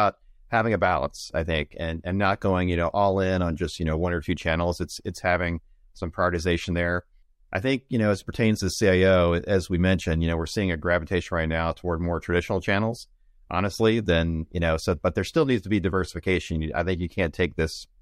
having a balance, I think, and and not going you know all in on just you know one or two channels. It's it's having some prioritization there. I think you know as pertains to CIO, as we mentioned, you know we're seeing a gravitation right now toward more traditional channels, honestly. Than you know, so but there still needs to be diversification. I think you can't take this